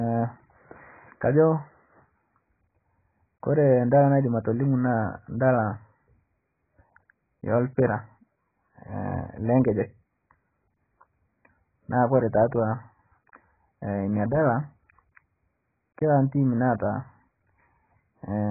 kajo kore ndaa naidim atolimu naa ndala yolpiraa leenkejek naa kore taatua inia dala kila team neata